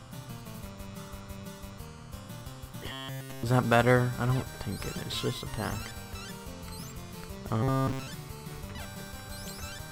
Is that better? I don't think it is. Just attack. Um.